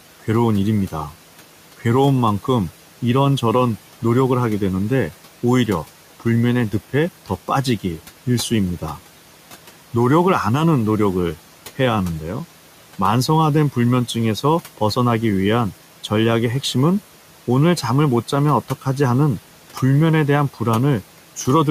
괴로운 일입니다. 괴로운 만큼 이런저런 노력을 하게 되는데 오히려 불면의 늪에 더 빠지기 일수입니다. 노력을 안 하는 노력을 해야 하는데요. 만성화된 불면증에서 벗어나기 위한 전략의 핵심은 오늘 잠을 못 자면 어떡하지 하는 불면에 대한 불안을 줄어들게